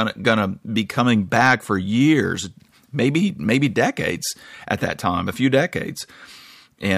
gonna gonna be coming back for years, maybe maybe decades at that time, a few decades.